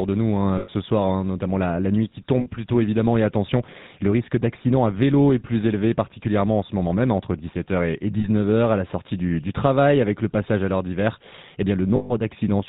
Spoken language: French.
de nous hein, ce soir, hein, notamment la, nuit qui tombe plutôt évidemment. Et attention, le risque d'accident à vélo est plus élevé, particulièrement en ce moment même, entre 17h et 19h, à la sortie du, travail, avec le passage à l'heure d'hiver. Eh bien, le nombre d'accidents